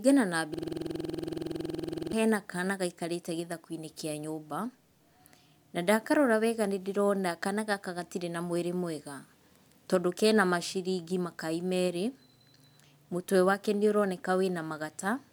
na hena kana gaikarĩte gĩthaku-inĩ kĩa nyũmba, na ndakarora wega nĩ ndĩrona kana gaka gatirĩ na mwĩrĩ mwega. Tondũ kena maciringi makai merĩ, mũtwe wake nĩũroneka wĩna magata,